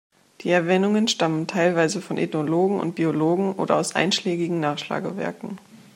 Die Erwähnungen stammen teilweise von Ethnologen und Biologen oder aus einschlägigen Nachschlagewerken.